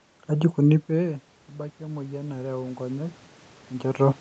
Kaaji ikoni pee ebaki emoyian e nareu inkonyek enchoto?